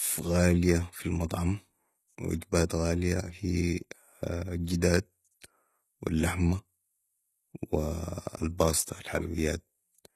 غالية في المطعم وجبات غاليه هي الجداد والحمه والباسطه الحلويات